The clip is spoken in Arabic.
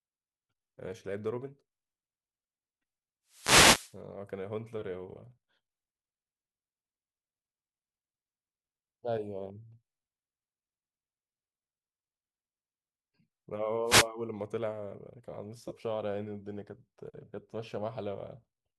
ماشي اللاعب ده روبن آه، كان هونتلر هو ايوه لا، هو هو أول لما طلع كان عن لسه بشعر يعني الدنيا كانت كانت ماشية مع حلاوة